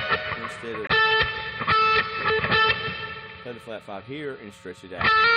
flat five here and stretch it out.